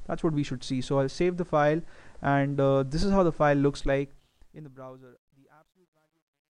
that's what we should see so I'll save the file and uh, this is how the file looks like in the browser the absolute value of negative